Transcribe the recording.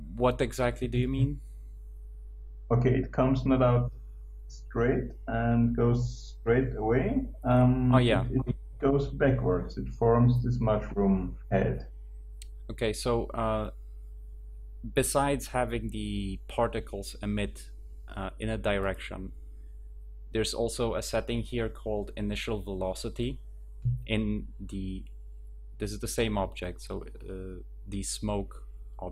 what exactly do you mean? Okay, it comes not out straight and goes straight away. Um, oh yeah. It, goes backwards. It forms this mushroom head. Okay, so uh, besides having the particles emit uh, in a direction, there's also a setting here called initial velocity in the this is the same object so uh, the smoke